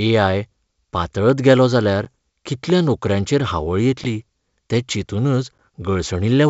AI. पातळत गेलो जाल्यार कितल्या नोकऱ्यांचेर हावळ येतली तें चिंतूनच गळसणिल्लेवरी